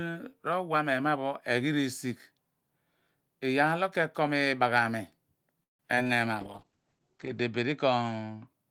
dirowa mo ema pho eghi risigh iyaal loor kekom igbaghani ongo ema pho kidi bidi kodighi